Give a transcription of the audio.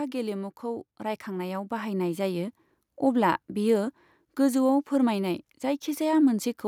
गेलेमुखौ रायखांनायाव बाहायनाय जायो, अब्ला बेयो गोजौआव फोरमायनाय जायखिजाया मोनसेखौ